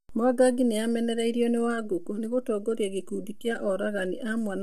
Mwangangi nĩamenereirio nĩ Wangũkũnĩ gũtongorĩa gĩkundĩ kĩa oragani a mwana